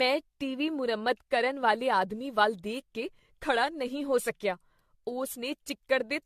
ਮੈਂ ਟੀਵੀ ਮੁਰੰਮਤ ਕਰਨ ਵਾਲੇ ਆਦਮੀ ਵੱਲ ਦੇਖ ਕੇ ਖੜ੍ਹਾ ਨਹੀਂ ਹੋ ਸਕੀਆ। ਉਸ ਨੇ ਚਿੱਕੜ ਦੇ